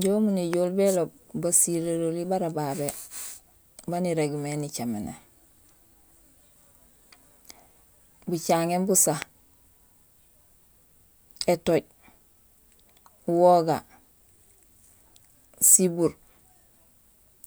Injé umunéjool béloob basiléroli bara babé baan irégmé nicaméné: bucaŋéén busa, étooj, uwoga, sibuur,